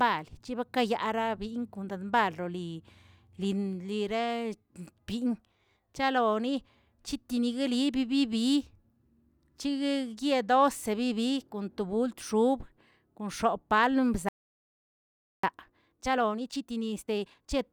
chiba kayarabin kundambarloli lin lirepin chaloni chitini gulibi yibii chiguiyedo'o chsebibi tubult xob wxonpalozaꞌ chalon chitini este